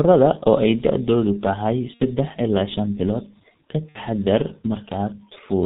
cudurada), oo ay da'doodu tahay saddex ilaa shan bilood. Ka taxadar markaad